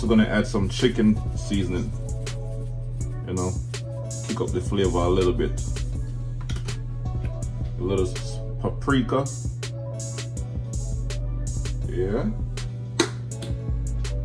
gonna add some chicken seasoning, you know, kick up the flavor a little bit. A little paprika. Yeah.